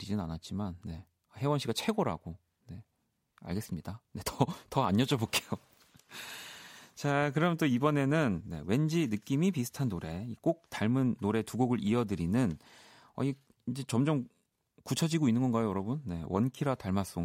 드리진 않았지만 네. 혜원 씨가 최고라고. 네. 알겠습니다. 네, 더더 안 여쭤볼게요. 자, 그럼 또 이번에는 네, 왠지 느낌이 비슷한 노래, 꼭 닮은 노래 두 곡을 이어드리는 어, 이, 이제 점점 굳혀지고 있는 건가요, 여러분? 네, 원키라 달마송